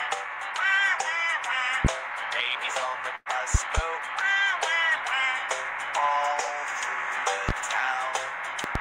The babies on the bus go all through the town.